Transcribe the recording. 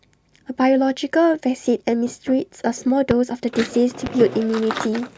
A biological vaccine administers A small dose of the disease to build immunity